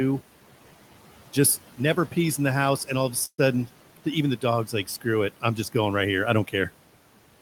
two, just never pees in the house. And all of a sudden, the, even the dog's like, screw it. I'm just going right here. I don't care.